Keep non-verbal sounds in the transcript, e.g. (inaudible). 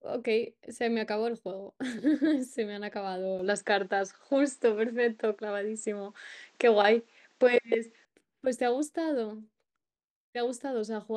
ok, se me acabó el juego. (laughs) Se me han acabado las cartas. Justo, perfecto, clavadísimo. Qué guay. Pues, pues ¿te ha gustado? ¿Te ha gustado? O sea,